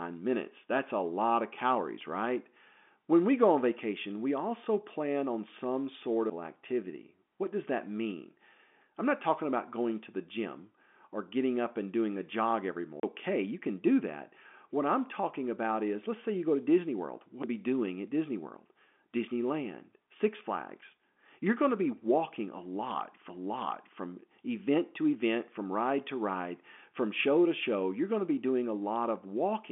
minutes. That's a lot of calories, right? When we go on vacation, we also plan on some sort of activity. What does that mean? I'm not talking about going to the gym or getting up and doing a jog every morning, okay. You can do that. What I'm talking about is let's say you go to Disney World. What to be doing at Disney World? Disneyland, Six Flags. You're going to be walking a lot from event to event, from ride to ride, from show to show. You're going to be doing a lot of walking